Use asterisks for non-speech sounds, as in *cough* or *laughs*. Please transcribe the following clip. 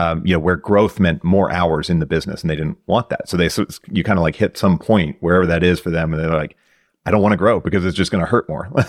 um, you know, where growth meant more hours in the business and they didn't want that. So they, so you kind of like hit some point wherever that is for them and they're like, I don't want to grow because it's just going to hurt more. *laughs*